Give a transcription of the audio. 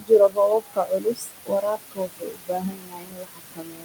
jiro roobabka culus, waraabka wuxuu u baahan yahay in la xakameeyo.